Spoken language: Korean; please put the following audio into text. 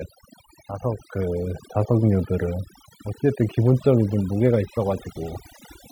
자석 그 자석류들은 어쨌든 기본적인 좀 무게가 있어가지고